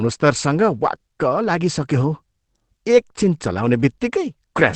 गुणस्तरसँग वाक्क लागिसक्यो हौ। एकछिन चलाउने बित्तिकै क्र्यास